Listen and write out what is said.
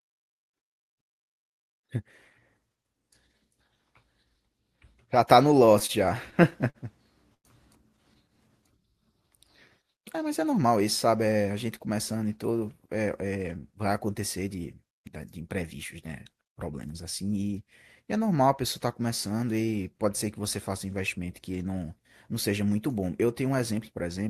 Já tá no loss já. É, mas é normal isso, sabe? É, a gente começando e tudo, é, é, vai acontecer de, da- de imprevistos, né? Problemas assim. E, e é normal, a pessoa tá começando e pode ser que você faça um investimento que não, não seja muito bom. Eu tenho um exemplo, por exemplo,